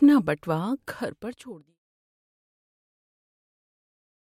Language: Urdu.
اپنا بٹوا گھر پر چھوڑ دیا۔ مجھے گھر جا کر